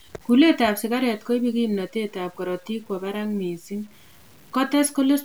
Kulet ab sigaret koibu kimtotet ab korotik kowo barakak missing , kotes cholesterol